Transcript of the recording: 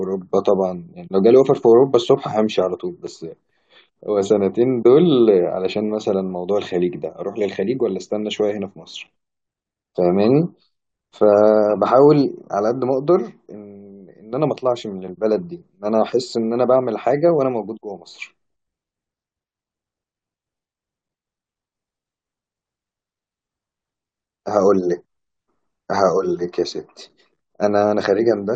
أوروبا طبعا يعني لو جالي أوفر في أوروبا الصبح همشي على طول بس هو سنتين دول آه، علشان مثلا موضوع الخليج ده أروح للخليج ولا استنى شوية هنا في مصر فاهماني فبحاول على قد ما أقدر إن إن أنا ما أطلعش من البلد دي إن أنا أحس إن أنا بعمل حاجة وأنا موجود جوه مصر هقول هقول لك يا ستي انا انا خريج